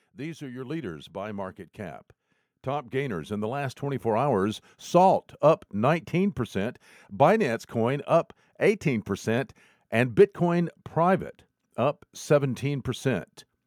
These are your leaders by market cap. Top gainers in the last 24 hours Salt up 19%, Binance Coin up 18%, and Bitcoin private up 17%.